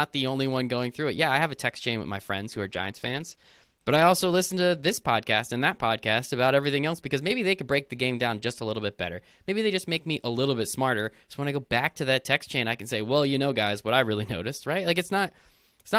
not the only one going through it yeah i have a text chain with my friends who are giants fans but I also listen to this podcast and that podcast about everything else because maybe they could break the game down just a little bit better. Maybe they just make me a little bit smarter. So when I go back to that text chain, I can say, "Well, you know, guys, what I really noticed, right? Like it's not." It's